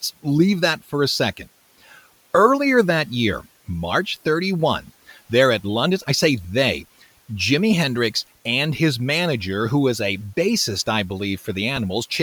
leave that for a second. Earlier that year, March 31, they're at London. I say they. Jimi Hendrix and his manager, who was a bassist, I believe, for the Animals,